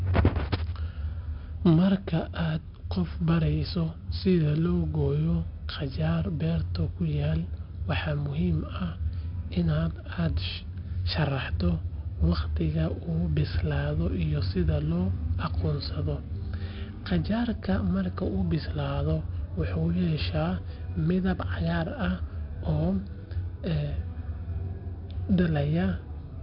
Marka aad qof barayso sida loo gooyo qajaar beerta ku yaal waa muhiim in aad u sharaxdo wakhtiga uu bislaado iyo sida loo aqoonsado. Qajaarka marka uu bislaado wuxuu yeeshaa midab cagaar ah oo dhalaalaya